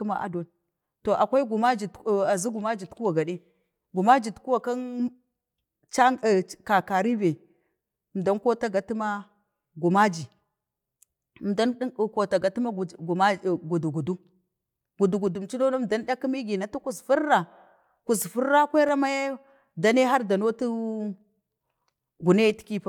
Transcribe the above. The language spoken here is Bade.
əiikuma, adon, to akwai guma jit kuwa zu guma jit kuwa gaɗe gumajit kuma kang, ean li kakari bee, ɗmdang kotagatuma, gumaji, əmdan kotage ci ma gumajin, guma, ii gugu gudu, gudu gudun cuno na əmda ɗikəmi gi na atu kəvir ra, kuzvira kwaira ma yee da ne har da no tu gunoyet ki